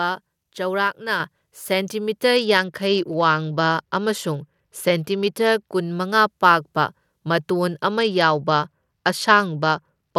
ꯆꯥꯎꯔꯥꯛꯅ ꯁꯦꯟꯇꯤꯃꯤꯇꯔ ꯌꯥꯡꯈꯩ ꯋꯥꯡꯕ ꯑꯃꯁꯨꯡ ꯁꯦꯟꯇꯤꯃꯤꯇꯔ ꯀꯨꯟꯃꯉꯥ ꯄꯥꯛꯄ ꯃꯇꯣꯟ ꯑꯃ ꯌꯥꯎꯕ ꯑꯁꯥꯡꯕ